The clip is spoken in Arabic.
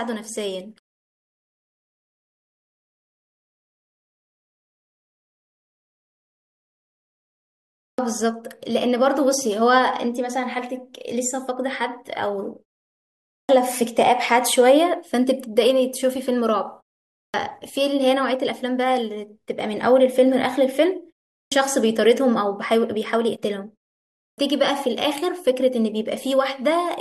نفسيا بالظبط لان برضو بصي هو انت مثلا حالتك لسه فاقدة حد او داخله في اكتئاب حاد شويه فانت بتبداي تشوفي فيلم رعب ففي اللي هي نوعيه الافلام بقى اللي تبقى من اول الفيلم لاخر الفيلم شخص بيطاردهم او بيحاول بيحاول يقتلهم فبتيجي بقى في الاخر فكره ان بيبقى في واحده